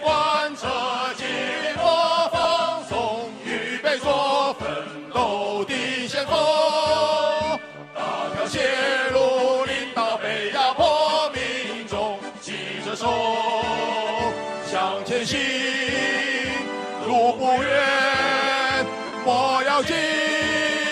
敬